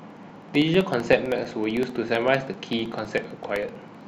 digital concept maps were used to summarise the key concepts acquired